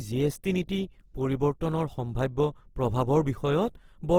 GST নীতি পৰিৱৰ্তনৰ সম্ভাৱ্য প্ৰভাৱৰ বিষয়ত